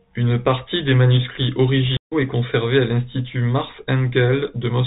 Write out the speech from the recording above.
Une partie des manuscrits originaux est conservée à l'institut Marx-Engels de